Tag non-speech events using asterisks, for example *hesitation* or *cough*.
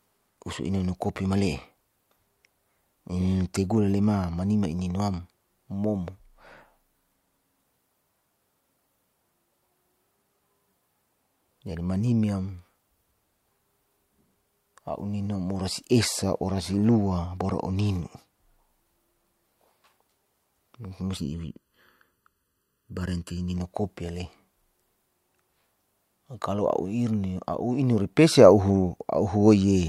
Usu ininu kopi male'e nininu tegula lema manime ininu am momo *hesitation* le imanimyam a'u ninu morasi esa, orasi lua baru a'u ninu *hesitation* musi ibarenti ninu kopi ale, kalo a'u irne a'u rinu repesi a'u huwoi